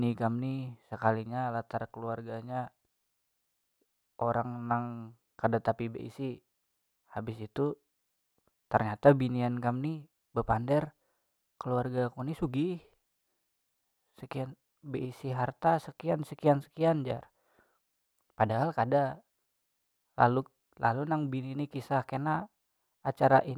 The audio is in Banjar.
ikam ni sakalinya latar keluarganya orang nang kada tapi beisi habis itu ternyata binian ikam ni bepander keluargaku ni sugih sekian- beisi harta sekian sekian sekian jar padahal kada lalu- lalu nang bini ni kisah kena acara